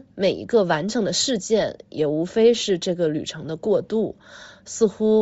每一个完整的事件也无非是这个旅程的过渡。似乎